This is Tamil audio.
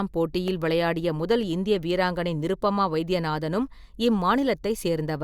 போட்டியில் விளையாடிய முதல் இந்திய வீராங்கனை நிருபமா வைத்தியநாதனும் இம்மாநிலத்தை சேர்ந்தவர்.